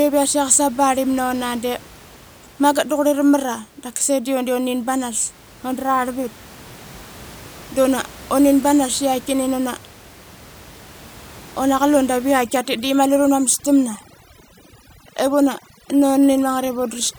Bevi yase qasa ma barlim nuna de magat de qurlia mra qasa idiun de unin banas. Undrarlvit duna nin banas i yaitki nin una qalun dav iyaitki atit da yamali runa mastamna ivuna, nani unin mangat ip undrastamna